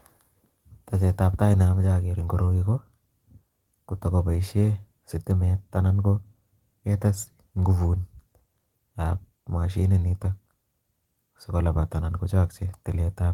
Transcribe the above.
Tesetabtai ne amache ager eng' koroi ko kotko poishe sitimet anan ko ketes nguvut ab machinit nitok sikolapat anan kochaksei tilet